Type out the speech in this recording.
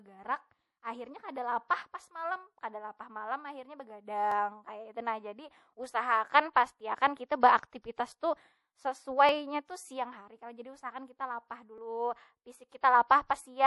bagarak. Akhirnya kada lapah pas malam, kada lapah malam akhirnya bagadang kaya itu nah. Jadi usaha akan, pasti akan kita baaktipitas tu sesuainya tu siang hari. Jadi usahakan kita lapah dulu, pisik kita lapah pas